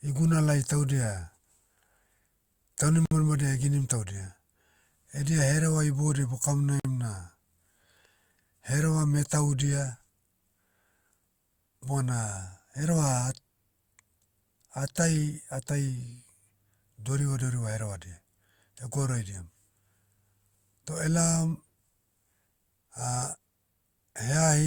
iguna lai taudia, taunimanimadia eginim taudia, edia hereva iboudiai bokamonaim na, hereva metaudia, bona hereva at- atai atai, doriva doriva herevadia, egwauraidiam. Toh elaom, heai-